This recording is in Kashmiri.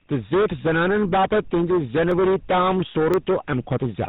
تہٕ زِیٹھ، زنانَن باپتھ تِہنٛدِ زیٚنہٕ ؤری تام سُورَہ تہٕ اَمہِ کھۄتہٕ زِیٛادٕ۔